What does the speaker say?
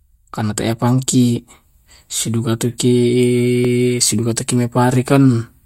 makanya teapannki. Siduga tuki siduka tuki fari kan